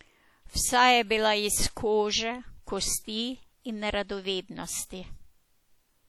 Vsa je bila iz kože, kosti in radovednosti.